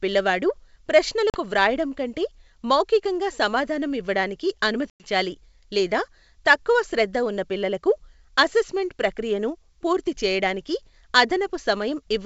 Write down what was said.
పిల్లవాడు ప్రశ్నలకు వ్రాయడం కంటే మౌఖికంగా సమాధానం ఇవ్వడానికి అనుమతించాలి లేదా తక్కువ శ్రద్ధ ఉన్న పిల్లలకు అసెస్ మెంట్ ప్రక్రియను పూర్తి చేయడానికి అదనపు సమయం